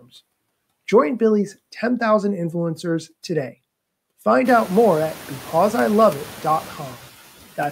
Join Billy's 10,000 influencers today. Find out more at becauseILoveIt.com. That's